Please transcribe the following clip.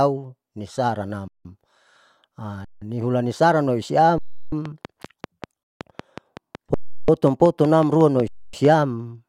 tau nisaranam, nihula nisaran loisian potun potun nam ruanoisiam